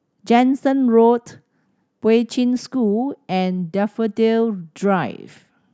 Jansen Road Poi Ching School and Daffodil Drive